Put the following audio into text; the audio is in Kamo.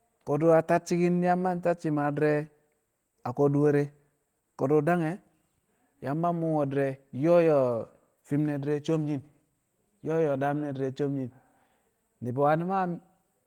ko̱du̱ a tacci̱ki̱n Yamba ntacci̱ mmaa di̱re̱ a ko̱du̱ we̱re̱ ko̱du̱ dang e̱ Yamba mmu̱u̱ we̱ di̱re̱ yo̱o̱ yo̱o̱ fi̱m ne̱ di̱re̱ sho̱mji̱ yọo̱ yo̱o̱ daam ne̱ di̱re̱ sho̱mji̱ ni̱bi̱ wani̱ maa